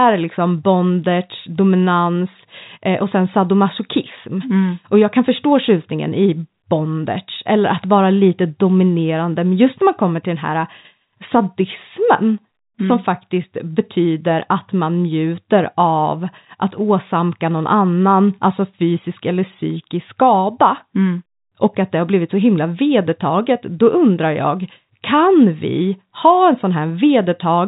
liksom bondage, dominans eh, och sen sadomasochism. Mm. Och jag kan förstå tjusningen i bondage eller att vara lite dominerande, men just när man kommer till den här sadismen mm. som faktiskt betyder att man njuter av att åsamka någon annan, alltså fysisk eller psykisk skada. Mm. och att det har blivit så himla vedertaget, då undrar jag, kan vi ha en sån här vedertagen